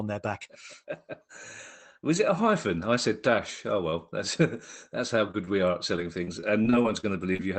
on their back. Was it a hyphen? I said dash. Oh well, that's that's how good we are at selling things, and no one's going to believe you